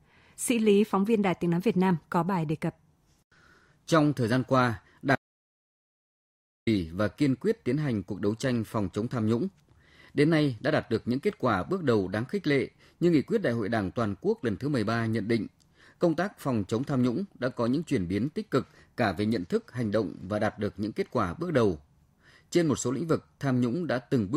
Sĩ Lý, phóng viên Đài Tiếng Nói Việt Nam có bài đề cập. Trong thời gian qua, Đảng bỉ và kiên quyết tiến hành cuộc đấu tranh phòng chống tham nhũng. Đến nay đã đạt được những kết quả bước đầu đáng khích lệ như nghị quyết Đại hội Đảng toàn quốc lần thứ 13 nhận định công tác phòng chống tham nhũng đã có những chuyển biến tích cực cả về nhận thức, hành động và đạt được những kết quả bước đầu trên một số lĩnh vực tham nhũng đã từng